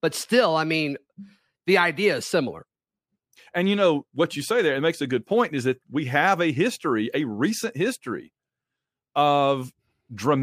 but still, I mean, the idea is similar. And you know what you say there, it makes a good point is that we have a history, a recent history of